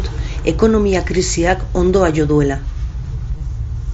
ekonomia krisiak hondoa jo duela.